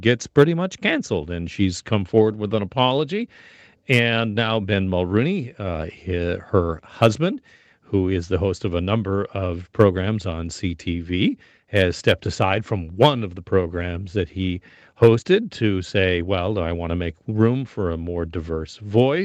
gets pretty much canceled. And she's come forward with an apology. And now Ben Mulroney, uh, her husband, who is the host of a number of programs on CTV, has stepped aside from one of the programs that he hosted to say, well, I want to make room for a more diverse voice.